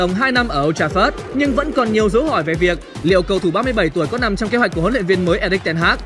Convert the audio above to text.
đồng 2 năm ở Old Trafford, nhưng vẫn còn nhiều dấu hỏi về việc liệu cầu thủ 37 tuổi có nằm trong kế hoạch của huấn luyện viên mới Eric Ten Hag